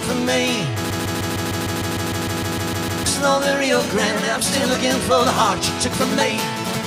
from me. it's not the Rio Grande. I'm still looking for the heart you took from me.